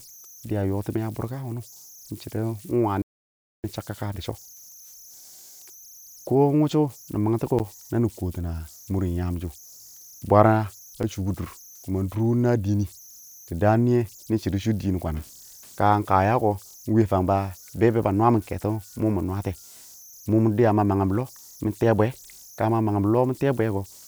dɪya yɔtimɛ a bʊrka wʊni ɪng wani chak kaka dɪ shɔ, kɔ ɪng wʊshɔ nɪ mangtɔ kɔ nɪ na kɔtɪn a mʊr yam shɪn, bwara a shʊbʊ dʊrr, dʊrr wʊ ɪng na dɪnɪ, dɪ daan nɪyɛ nɪ shɪdɔ shʊ wɔ dɪɪn kwan ka ka ya kɔ ɪng wɛ fang ba bɛ bɛ ba nwamin kɛtɔn mɔ mɪ mwatɛ, mɔ dɪya ma mangɪm lɔ, ka ma mangɪm lɔ mɪ tɛɛbwɛ